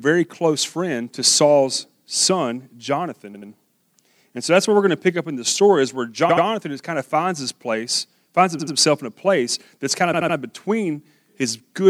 very close friend to Saul's son, Jonathan. And so that's where we're going to pick up in the story is where Jonathan is kind of finds his place, finds himself in a place that's kind of between his